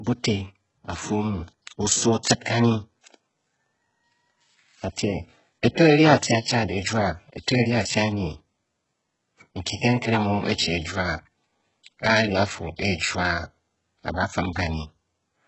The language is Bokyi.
bu te, a fe omu o su o tcid kanyi eti e ri atce anyi ne e-fua e to e-ri atce anyinki ke nkere mu e-chi e-jua ke a ryi a fu e-e-fua. a ben fim kanyi